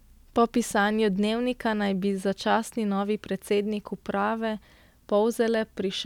Po pisanju Dnevnika naj bi začasni novi predsednik uprave Polzele prišel